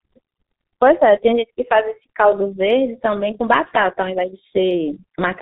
pois é, tem gente que faz esse caldo verde também com batata, ao invés de ser